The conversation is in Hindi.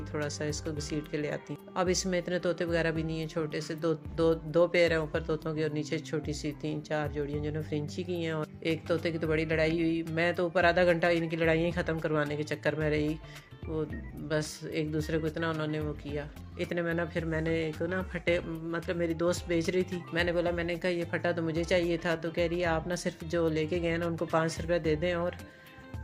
थोड़ा सा इसको घसीट के ले आती हूँ अब इसमें इतने तोते वगैरह भी नहीं है छोटे से दो दो दो पेयर हैं ऊपर तोतों की और नीचे छोटी सी तीन चार जोड़ियाँ जिन्होंने फ्रेंची की हैं और एक तोते की तो बड़ी लड़ाई हुई मैं तो ऊपर आधा आधा घंटा इनकी लड़ाइयाँ ख़त्म करवाने के चक्कर में रही वो बस एक दूसरे को इतना उन्होंने वो किया इतने में ना फिर मैंने एक ना फटे मतलब मेरी दोस्त बेच रही थी मैंने बोला मैंने कहा ये फटा तो मुझे चाहिए था तो कह रही आप ना सिर्फ जो लेके गए ना उनको पाँच सौ रुपया दे दें और